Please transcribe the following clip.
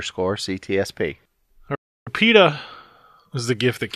underscore CTSP. All PETA is the gift that